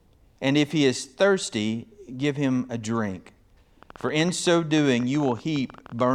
and if he is thirsty, give him a drink for in so doing you will heap burning